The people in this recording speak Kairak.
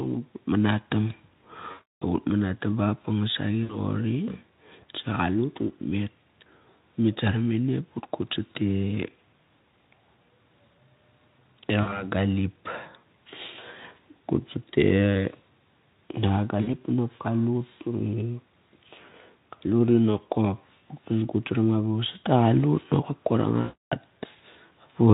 ut manatam. Kop utmanatam ba ba ngasaqe roqori dasa qalut ut met. Ut met saram mene but kut sate. Eqa galip. Ut kutsat e yak a galip banop kaliut uri. Kaluri nakop. Urit kut saram nga ba vasat da qalut nokop. Koir anga lat. Ba